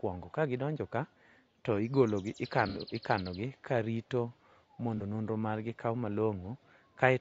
mokwongo. Ka gidonjo ka, to igologi ikanogi karito mondo nonro margi okaw malong'o, kaito